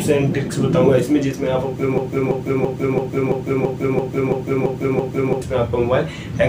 and tricks बताऊंगा इसमें जिसमें आप अपने मोबाइल जिसमें आपका मोबाइल हैंग